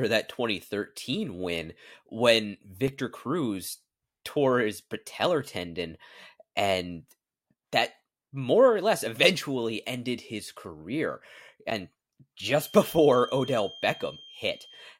that 2013 win when Victor Cruz tore his patellar tendon and that more or less eventually ended his career and just before Odell Beckham hit.